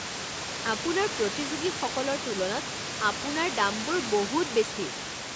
আপোনাৰ প্ৰতিযোগীসকলৰ তুলনাত আপোনাৰ দামবোৰ বহুত বেছি।